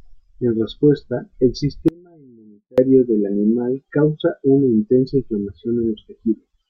En respuesta, el sistema inmunitario del animal causa una intensa inflamación en los tejidos.